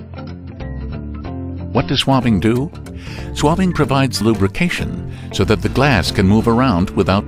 What does swabbing do? Swabbing provides lubrication so that the glass can move around without